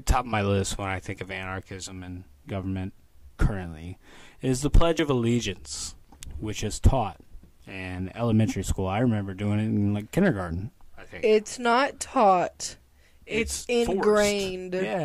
top of my list when I think of anarchism and government currently is the Pledge of Allegiance, which is taught in elementary school. I remember doing it in like kindergarten. I think it's not taught; it's, it's ingrained. Yeah.